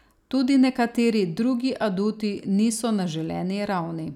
Tudi nekateri drugi aduti niso na želeni ravni.